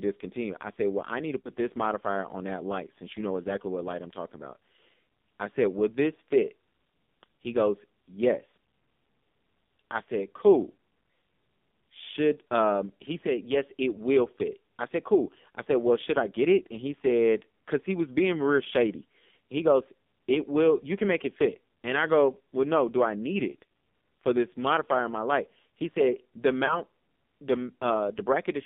discontinued. I said, well, I need to put this modifier on that light since you know exactly what light I'm talking about. I said, will this fit? He goes, yes. I said, cool. Should um he said yes, it will fit. I said, cool. I said, well, should I get it? And he said, because he was being real shady. He goes, it will, you can make it fit. And I go, well, no, do I need it for this modifier in my light? He said, the mount, the, uh, the bracket that